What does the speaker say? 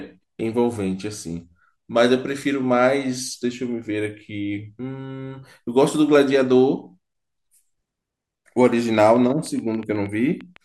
envolvente assim. Mas eu prefiro mais, deixa eu me ver aqui. Hum, eu gosto do Gladiador, o original, não o segundo que eu não vi.